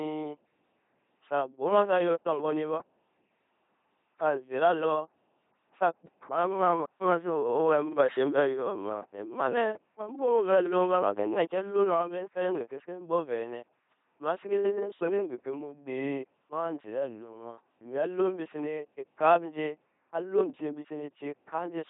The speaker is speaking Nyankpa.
ni xsa bwoma sa ya otombɔ ni ba ka zit alɔ sa kama ema sen we owɛ enbashe ambe oyɔk ema ema ne ma bwoma ovɛ alum fa ema ke neki alum na ma ba set eŋgeke se go ovɛ nɛ ema seken le ne son eŋgeke omodei ma je ed'alum ma ne alum enje embi sene ke ekap nje alum anje embi sene cii kap enje